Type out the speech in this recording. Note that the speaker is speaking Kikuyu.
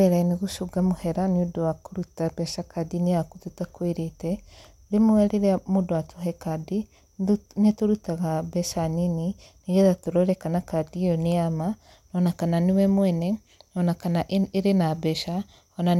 mbere nĩ gũcũnga mũhera nĩ ũndũ wa kũruta mbeca kandi-inĩ yaku tũtakwĩrĩte. Rĩmwe rĩrĩa mũndũ atũhe kandi, nĩ tũrutaga mbeca nini nĩ getha tũrore kana kandi ĩyo nĩ ya ma, ona kana nĩwe mwene, ona kana ĩrĩ na mbeca, ona